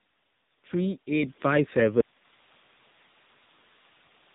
three eight five seven